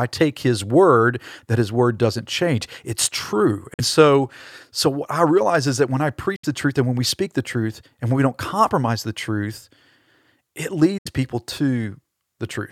take His word that His word doesn't change. It's true. And so, so what I realize is that when I preach the truth and when we speak the truth and when we don't compromise the truth, it leads people to the truth.